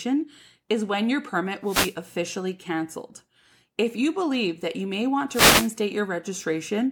is when your permit will be officially canceled. If you believe that you may want to reinstate your registration